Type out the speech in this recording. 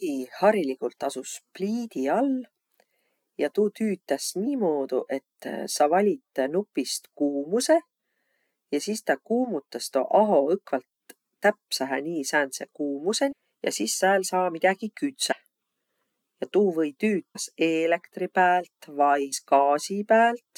hariligult asus pliidi all. Ja tuu tüütäs niimuudu, et sa valit nupist kuumusõ ja sis tä kuumutas tuu aho õkvalt täpsähe niisääntse kuumusõniq ja sis sääl saa midägiq kütsäq. Ja tuu või tüütäq kas eelektri päält vai gaasi päält.